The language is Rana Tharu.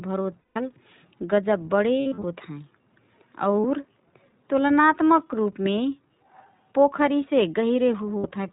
भरो ताल गजब बडे होतहएँ और तुलनात्मक रूपमे पोखरीसे गहिरे होतहएँ